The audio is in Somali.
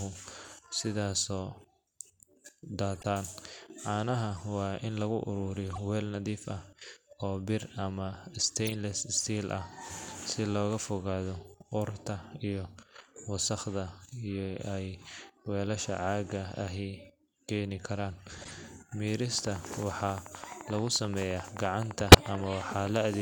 canaha waa in lagu aruuriyo weeel nadiif ah, waxaa lagu sameeya gacanta ama